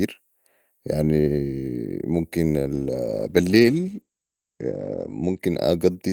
يعني ممكن بي اليل ممكن أقضي